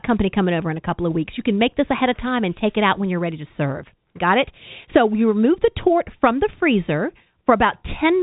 company coming over in a couple of weeks. You can make this ahead of time and take it out when you're ready to serve. Got it? So you remove the torte from the freezer for about 10